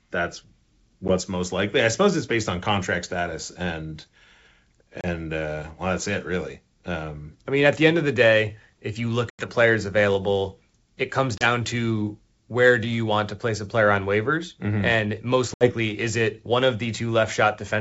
that's what's most likely. I suppose it's based on contract status and, and, uh, well, that's it really. Um, I mean, at the end of the day, if you look players available, it comes down to where do you want to place a player on waivers? Mm-hmm. And most likely, is it one of the two left shot